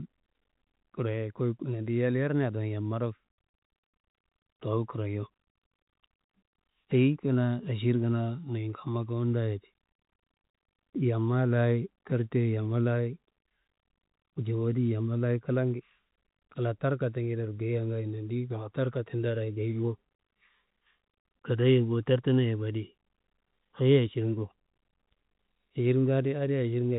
kereyo, ku nondi yal yernea daan yammaro towu kereyo. Ayi kanaa ašir kanaa nun kamma kowudaye adi? Yamma layi tartei, yamma layi jewadi, yamma layi kla tar klangedearo ngayi ngaayo, nondi kla tar kattedearo ngayi bo, gado ye bo tartuno ye bo adi, ayi aširngu? Aširnga adi, adi širnga